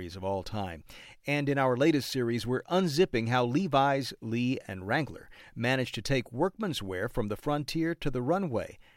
of all time. And in our latest series, we're unzipping how Levi's, Lee, and Wrangler managed to take workman's wear from the frontier to the runway